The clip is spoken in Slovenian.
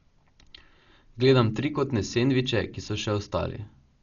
Gledam trikotne sendviče, ki so še ostali.